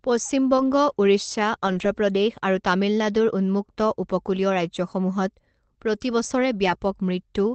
পশ্চিম বংগ, উৰিষ্যা, অন্ধ্ৰ প্ৰদেশ আৰু তামিলনাডুৰ উন্মুক্ত উপকূলীয় ৰাজ্যসমূহত প্ৰতি বছৰে ব্যাপক মৃত্যু